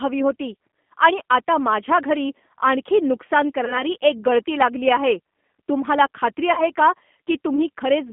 हवी होती, आणि आता माझ्या घरी आणखी नुकसान करणारी एक गळती लागली आहे! तुम्हाला खात्री आहे का की तुम्ही खरेच